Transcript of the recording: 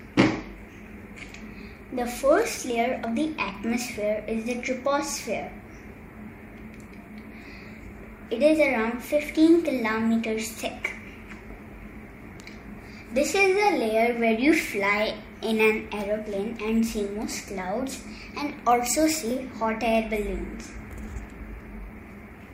The first layer of the atmosphere is the troposphere it is around 15 kilometers thick. This is the layer where you fly in an aeroplane and see most clouds and also see hot air balloons.